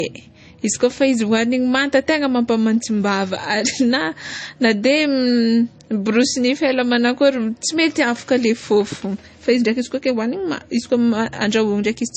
ley izy kôfa vao hoagniny manta tegna mampamantsim-bava na na de miborosy ela manankory tsy mety afaka le fofogno, fa izy ndraiky izy koa ke hoagniny ma- izy koa handrahogny ndraiky izy